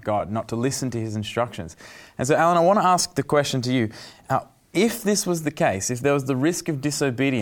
God, not to listen to his instructions. And so, Alan, I want to ask the question to you. Uh, if this was the case, if there was the risk of disobedience,